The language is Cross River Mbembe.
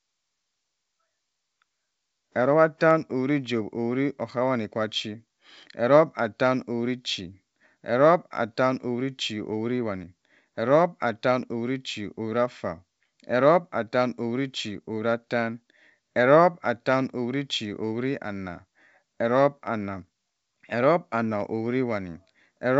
erop attan owit johb owit okhabwani ko chi erop attan owit chi erop attan owit chi owit wani erop attan owit chi owit afa erop attan owit chi owit anna erop anna erop anna owit owani